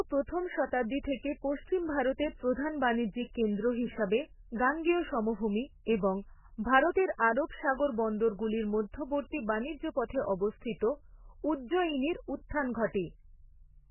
প্রথম শতাব্দী থেকে পশ্চিম ভারতের প্রধান বাণিজ্যিক কেন্দ্র হিসাবে গাঙ্গেয় সমভূমি, এবং ভারতের আরব সাগর বন্দরগুলির মধ্যবর্তী বাণিজ্য পথে অবস্থিত উজ্জয়িনীর উত্থান ঘটে।